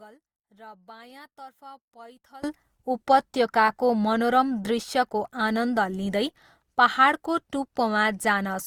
र बायाँतर्फ पैथल उपत्यकाको मनोरम दृश्यको आनन्द लिँदै पाहाडको टुप्पोमा जान